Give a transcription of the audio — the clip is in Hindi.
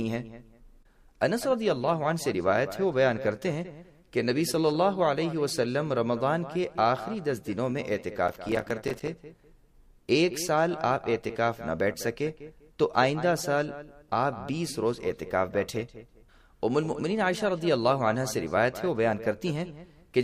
है अनस रदी अल्लाह से रिवायत है वो बयान करते हैं कि नबी सल्लल्लाहु अलैहि वसल्लम रमजान के आखिरी दस दिनों में एहतिकाफ किया करते थे एक साल आप एहतिकाफ न बैठ सके तो आइंदा साल आप बीस रोज एहतिकाफ बैठे उमुलमिन आयशा रदी अल्लाह से रिवायत है वो बयान करती हैं कि